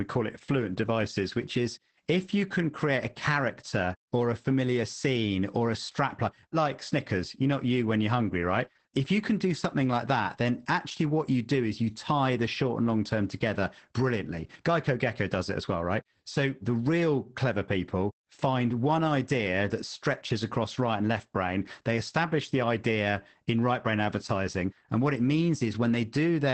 we call it Fluent Devices, which is if you can create a character or a familiar scene or a strapline, like Snickers, you're not you when you're hungry, right? If you can do something like that, then actually what you do is you tie the short and long term together brilliantly. Geico Gecko does it as well, right? So the real clever people find one idea that stretches across right and left brain. They establish the idea in right brain advertising. And what it means is when they do their